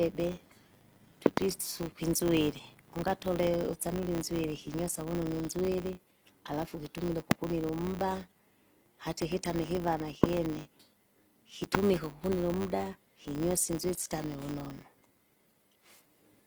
nikidebe, twitwitsisu upinzuwiri ungatole usanule inzwiri kinyosa vunonu inzwiri. Halafu kitumila ukukunila umba, hata ikitana ikiva nakyene, kitumika ukukunila umda, kinyosi inswisi sitamye vunonu.